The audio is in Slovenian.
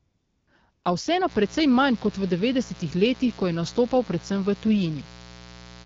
A vseeno precej manj kot v devetdesetih letih, ko je nastopal predvsem v tujini.